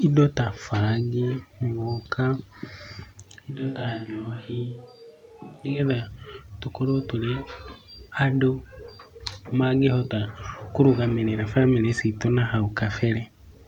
indo ta bangi, mũgũka, indo ta njohi nĩgetha tũkorwo tũri andũ mangĩhota kũrũgamĩrĩra bamĩrĩ citu nahau kabere.